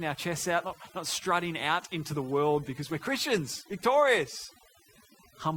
our chests out, not, not strutting out into the world because we're Christians, victorious,